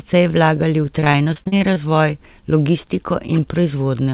precej vlagali v trajnostni razvoj, logistiko in proizvodnjo.